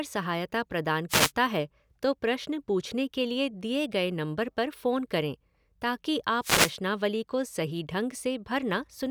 सहायता प्रदान करता है तो प्रश्न पूछने के लिए दिए गए नंबर पर फोन करें ताकि आप प्रश्नावली को सही ढंग से भरना